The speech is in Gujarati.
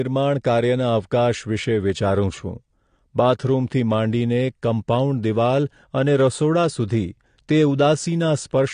પુનઃનિર્માણ કાર્યના અવકાશ વિશે વિચારું છું, બાથરૂમથી માંડીને કમ્પાઉન્ડ દિવાલ અને રસોડા સુધી તે ઉદાસીના સ્પર્શ